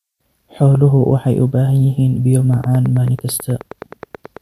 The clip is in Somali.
Xooluhu waxay u baahan yihiin biyo macaan maalin kasta.